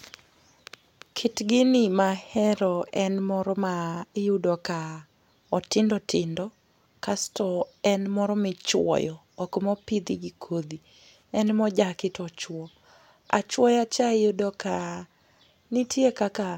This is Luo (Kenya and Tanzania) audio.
Kit gini ma ahero en moro ma iyudo ka otindo tindo. Kasto en moro michwoyo, ok mopidhi gi kodhi. En mojaki to ochwo. Achwoya cha iyudo ka nitie kaka